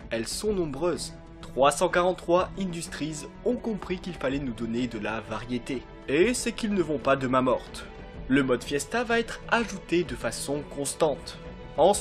elles sont nombreuses. 343 Industries ont compris qu'il fallait nous donner de la variété, et c'est qu'ils ne vont pas de main morte. Le mode Fiesta va être ajouté de façon constante.